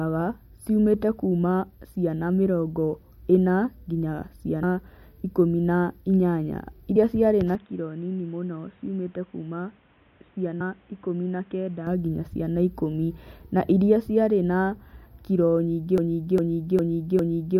ciumĩte kuuma ciana mĩronga ĩna, nginya ciana ikũmi na inyanya. Irĩa ciarĩ na kiro nini mũno, ciumĩte kuuma ciana ikũmi na kenda, nginya ciana ikũmi. Na irĩa ciarĩ na kiro nyingĩ